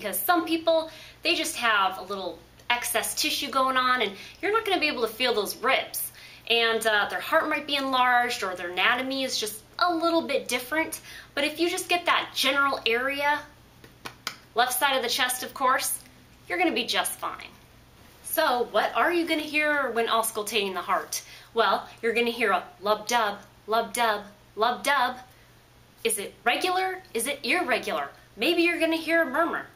because some people, they just have a little excess tissue going on and you're not gonna be able to feel those ribs. And uh, their heart might be enlarged or their anatomy is just a little bit different. But if you just get that general area, left side of the chest, of course, you're gonna be just fine. So what are you gonna hear when auscultating the heart? Well, you're gonna hear a lub dub, lub dub, lub dub. Is it regular? Is it irregular? Maybe you're going to hear a murmur.